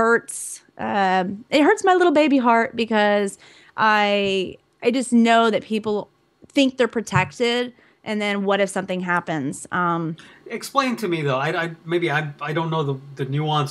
hurts uh, it hurts my little baby heart because i i just know that people think they're protected and then what if something happens um, explain to me though i, I maybe I, I don't know the, the nuances